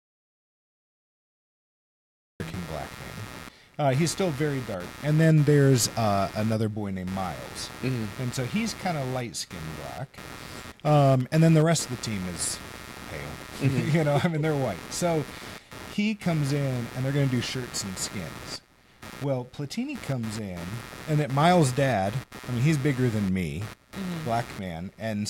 American black man. Uh, he's still very dark. And then there's uh, another boy named Miles. Mm-hmm. And so he's kind of light skinned black. Um, and then the rest of the team is pale. Mm-hmm. you know, I mean, they're white. So he comes in and they're going to do shirts and skins. Well, Platini comes in and that Miles' dad, I mean, he's bigger than me, mm-hmm. black man. And